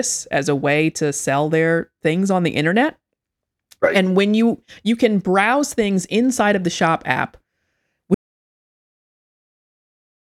as a way to sell their things on the internet. Right. And when you you can browse things inside of the shop app